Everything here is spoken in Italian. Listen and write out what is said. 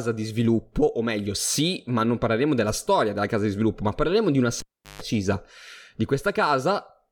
di sviluppo, o meglio sì, ma non parleremo della storia della casa di sviluppo, ma parleremo di una saga precisa di questa casa,